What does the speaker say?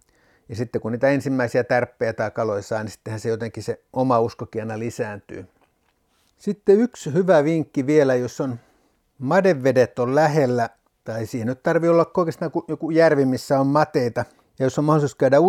Ja sitten kun niitä ensimmäisiä tärppejä tai kaloja saa, niin sittenhän se jotenkin se oma uskokin aina lisääntyy. Sitten yksi hyvä vinkki vielä, jos on madevedet on lähellä, tai siinä nyt tarvii olla oikeastaan joku järvi, missä on mateita. Ja jos on mahdollisuus käydä